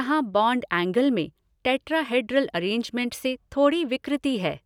यहाँ bond angle में tetrahedral arrangement से थोड़ी विकृति है।